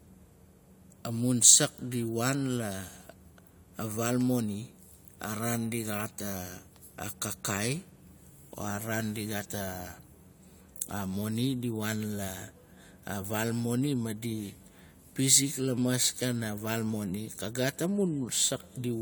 la vaal moni madi pizik lamaskana vaal moni. Ka gaat amun sak di